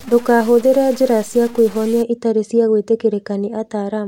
Ndũkahũthĩre njĩra cia kwĩhonia itarĩ cia gwĩtĩkĩrĩka nĩ ataaramu.